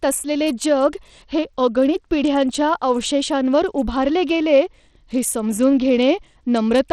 असलेले जग हे अगणित पिढ्यांच्या अवशेषांवर उभारले गेलेय हे समजून घेणे नम्रता